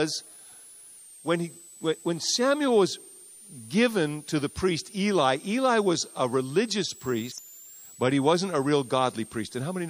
when, he, when Samuel was given to the priest Eli, Eli was a religious priest, but he wasn't a real godly priest. And how many know